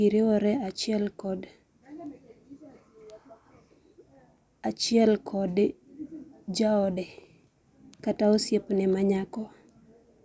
giriwore achiel kod, achiel kod jaode kata osiepne manyako,